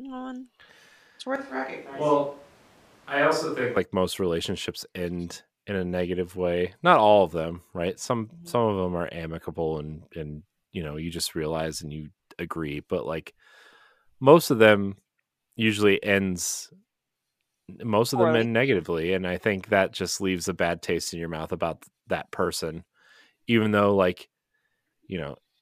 You know, it's worth recognizing. Well, I also think like most relationships end in a negative way. Not all of them, right? Some mm-hmm. some of them are amicable and and you know, you just realize and you agree, but like most of them usually ends most of them poorly. end negatively and i think that just leaves a bad taste in your mouth about that person even though like you know